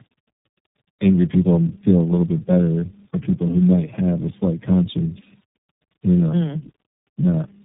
angry people feel a little bit better or people who might have a slight conscience, you know, mm. not.